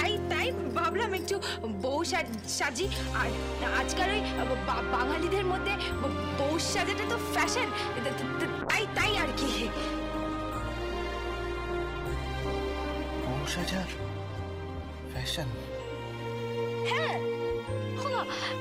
তাই তাই ভাবলাম একটু বউ সাজি আর আজকাল ওই বাঙালিদের মধ্যে বউ সাজাটা তো ফ্যাশন তাই তাই আর কি বউ সাজার ফ্যাশন হ্যাঁ